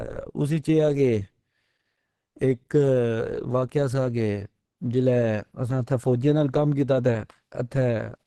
اس اچ اے آ کہ اک واقیا سا کہ جلہ اسا اتھہ فوجیا نال کم کیتا تہ اتہ